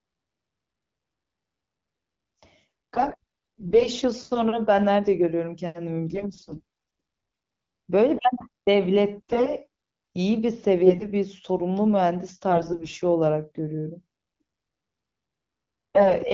Kalk. Beş yıl sonra ben nerede görüyorum kendimi biliyor musun? Böyle ben devlette iyi bir seviyede bir sorumlu mühendis tarzı bir şey olarak görüyorum. Ee,